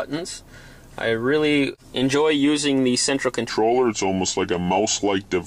buttons. I really enjoy using the central controller. It's almost like a mouse-like